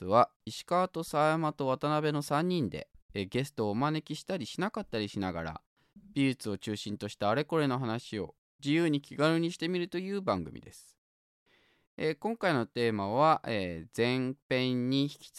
は石川と沢山と渡辺の3人でえゲストをお招きしたりしなかったりしながら美術を中心としたあれこれの話を自由に気軽にしてみるという番組です、えー、今回のテーマは、えー、前編に引き